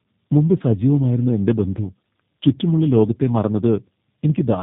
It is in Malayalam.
മുമ്പ് സജീവമായിരുന്ന എന്റെ ബന്ധു ചുറ്റുമുള്ള ലോകത്തെ മറന്നത് എനിക്ക്